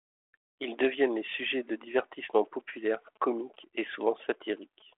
Ils deviennent les sujets de divertissements populaires comiques et souvent satiriques.